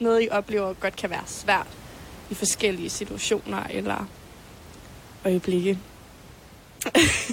noget, I oplever godt kan være svært i forskellige situationer eller øjeblikke?